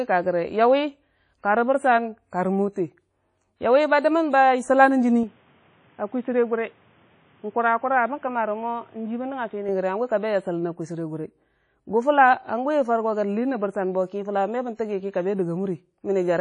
karə ge. yauwi karə bɨrsan kar mwote, yauwi ba dəmmən ba yəsəba nən jiini, a kwisəre gure, n'kura kura mən kəm maremo jiibin nəngnga Fini rəgi, hangu ka be yabəl nən akwibəre gure, gu full hanguwi Fare go gə liin nən bɨrsan bo ki, Fulla btekgi ki, ka be a diggi a mu mənm jare